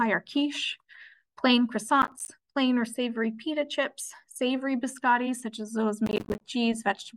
pie, or quiche, plain croissants, plain or savory pita chips, savory biscotti, such as those made with cheese, vegetables,